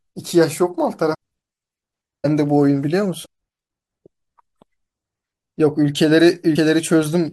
2 yaş yok mu alt tarafı? bende bu oyun biliyor musun? Yok ülkeleri ülkeleri çözdüm.